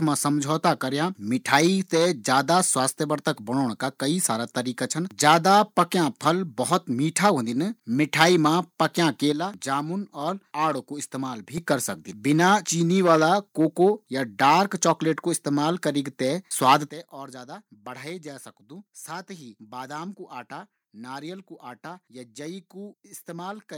मा समझौता करया मिठाई ते बिन चीनी की मीठी बणोंण का वास्ता वे मा ज्यादा पकया फलो कु रस या मुरब्बा मिलाये जा सकदू, पकया केला आड़ू और जामुन ये कु